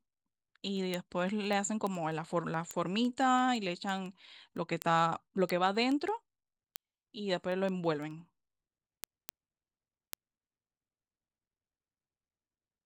y después le hacen como la, for- la formita y le echan lo que está, lo que va dentro y después lo envuelven.